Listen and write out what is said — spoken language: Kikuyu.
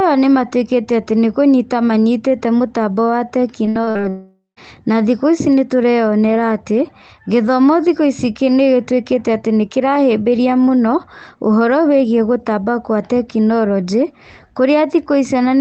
aya nĩ matuĩkĩte atĩ nĩ kũnyita manyitĩte mũtambo wa tekinoronjĩ. Na thikũ ici nĩ tũreonera atĩ gĩthomo thikũ ici nĩ gĩtuĩkĩte atĩ nĩ kĩrahĩmbĩria mũno ũhoro wĩgiĩ gũtamba gwa tekinoronjĩ. Kũrĩa thikũ ici ona nĩ